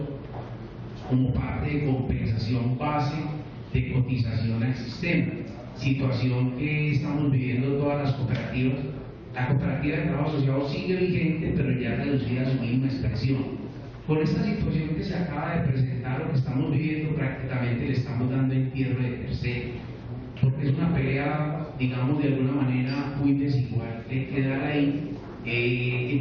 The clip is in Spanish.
como parte de compensación base de cotización al sistema, situación que estamos viviendo todas las cooperativas. La cooperativa de trabajo asociado sigue vigente, pero ya reducida a su misma expresión. Con esta situación que se acaba de presentar, lo que estamos viviendo prácticamente le estamos dando entierro de tercero porque Es una pelea, digamos, de alguna manera muy desigual de quedar ahí. entonces